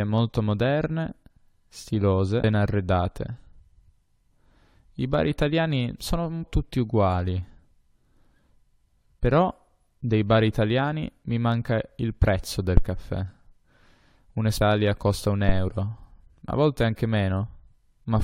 molto moderne, stilose, ben arredate. I bar italiani sono un tutti uguali. Però dei bar italiani mi manca il prezzo del caffè. Un espresso Italia costa un euro, a volte anche meno, ma